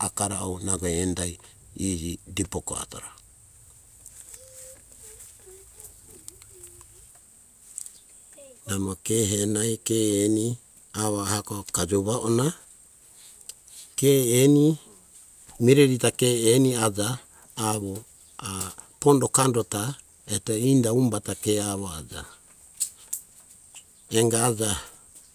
ukau awo nango iji dipori mirereto ra endai. Mamo ke henai hiako ke eni kajova ona ke eni mireri ta ke eni aja awo mireri ta eto pondo kando ta ke awo aja eto inda humba ta ke awo aja, enga aja